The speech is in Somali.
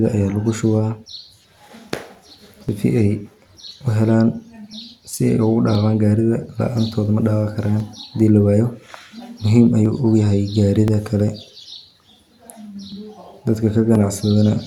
taasoo loogu talagalay